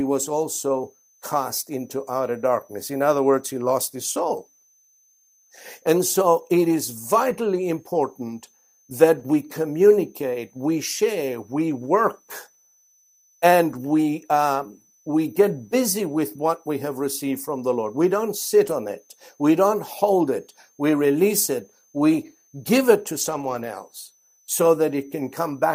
was also cast into outer darkness. In other words, he lost his soul. And so it is vitally important that we communicate, we share, we work and we um, we get busy with what we have received from the Lord. We don't sit on it. We don't hold it. We release it. We give it to someone else so that it can come back